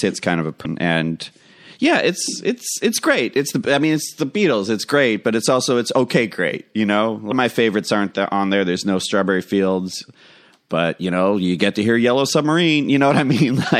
hits kind of a person and. Yeah, it's it's it's great. It's the I mean, it's the Beatles. It's great, but it's also it's okay great. You know, of my favorites aren't on there. There's no Strawberry Fields, but you know, you get to hear Yellow Submarine. You know what I mean?